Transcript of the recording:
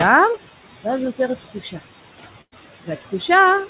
הדם, ואז נוצרת תחושה. והתחושה,